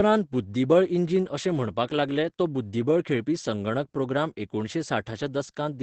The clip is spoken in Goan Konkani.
उपरांत बुद्दीबळ इंजिन अशें म्हणपाक लागले तो बुद्दीबळ खेळपी संगणक प्रोग्राम एकुणशे साठाच्या दसकांत